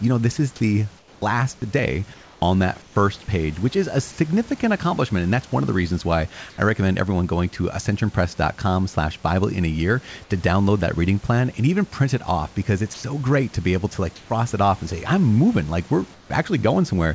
you know, this is the last day on that first page, which is a significant accomplishment. And that's one of the reasons why I recommend everyone going to ascensionpress.com slash Bible in a year to download that reading plan and even print it off because it's so great to be able to like cross it off and say, I'm moving, like we're actually going somewhere.